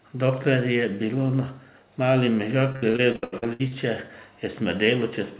Dokler je bilo na Mali Mežakli le odlagališče, je smrdelo čez